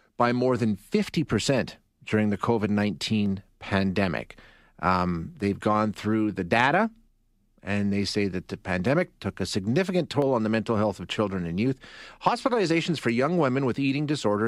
by more than 50% during the COVID 19 pandemic. Um, they've gone through the data and they say that the pandemic took a significant toll on the mental health of children and youth. Hospitalizations for young women with eating disorders